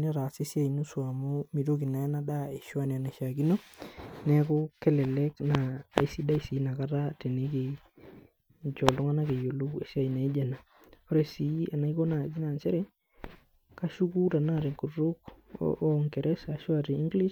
atenitaasa esiai nusu amu mitoki enadaa aas ena enishaakino kelelek na kesidai enikincho ltunganak eyiolou esiai naijo ena ore si enikinko na nchere kashukubtenkutuk orngersa